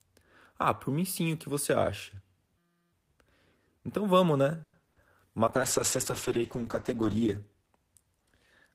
Ah, por mim sim, o que você acha? Então vamos, né? Matar essa sexta-feira aí com categoria.